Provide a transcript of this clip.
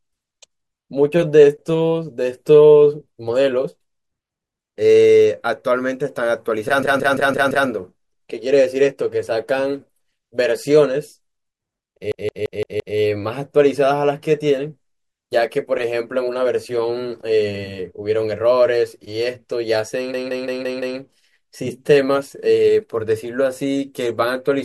muchos de estos, de estos modelos, eh, actualmente están actualizando. ¿Qué quiere decir esto? Que sacan versiones eh, más actualizadas a las que tienen, ya que, por ejemplo, en una versión eh, hubieron errores y esto, y hacen sistemas, eh, por decirlo así, que van actualizándolo